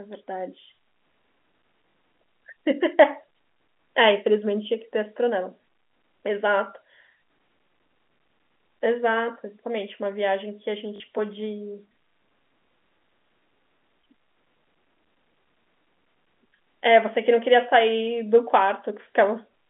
verdade. É, infelizmente tinha que ter astronauta. Exato, exato, exatamente. Uma viagem que a gente pôde. É, você que não queria sair do quarto, que ficava.